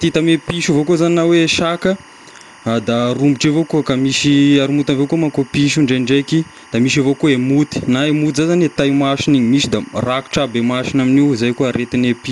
hita ame piso avao koa na hoe saka da romotra avao koa, ka misy haromonta avao koa manko piso io indraindraiky, da misy avao koa himoty, na himoty zay zagny tai-masony igny, misy da rakotra aby e masogny amin'io, zay koa arety ny piso